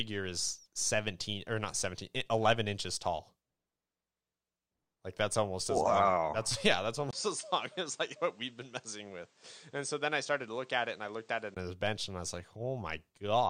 figure is seventeen or not 17, 11 inches tall. Like that's almost as wow. long. That's yeah, that's almost as long as like what we've been messing with. And so then I started to look at it and I looked at it in his bench and I was like, oh my god.